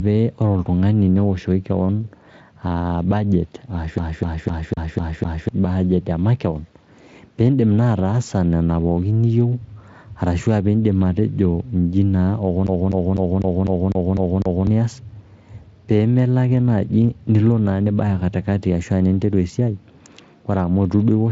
pee ore oltung'ani neoshoki keon budget ashu budget e makeon piindim naa ataasa nena pookin niyieu arashu piindim atejo inji naa o kuna ias peemelo ake naaji nilo naa nibaya kati kati ashu te saa ninteru e siai, kore amu etu duo iwosh